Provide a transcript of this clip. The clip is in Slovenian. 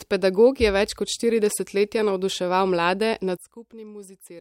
pedagog je več kot štiri desetletja navduševal mlade nad skupnim muziciranjem.